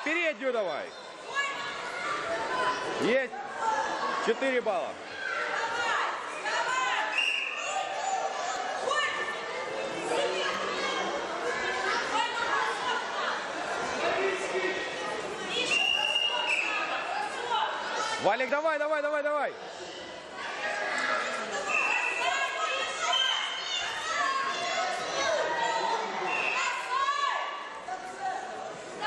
переднюю давай. Есть. 4 балла. Валик, давай, давай, давай, давай.